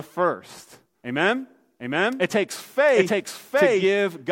first. Amen? It takes faith